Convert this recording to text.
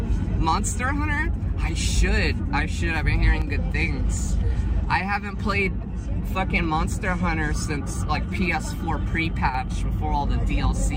Monster Hunter? I should. I should. I've been hearing good things. I haven't played fucking Monster Hunter since like PS4 pre-patch before all the DLCs.